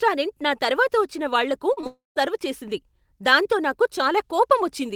Restaurant నా తర్వాత వచ్చిన వాళ్ళకు సర్వ్ చేసింది, దాంతో నాకు చాలా కోపమొచ్చింది.